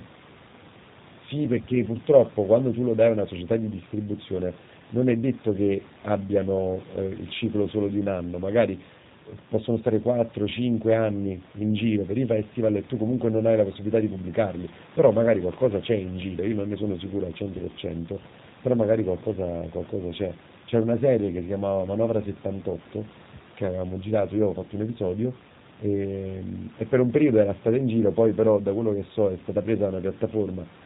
sì, perché purtroppo quando tu lo dai a una società di distribuzione non è detto che abbiano eh, il ciclo solo di un anno, magari eh, possono stare 4-5 anni in giro per i festival e tu comunque non hai la possibilità di pubblicarli, però magari qualcosa c'è in giro, io non ne sono sicuro al 100%, però magari qualcosa, qualcosa c'è. C'era una serie che si chiamava Manovra 78 che avevamo girato, io avevo fatto un episodio. E, e per un periodo era stata in giro, poi però da quello che so è stata presa da una piattaforma